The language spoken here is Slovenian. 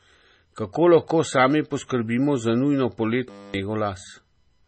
Kako lahko sami poskrbimo za nujno poletno nego las?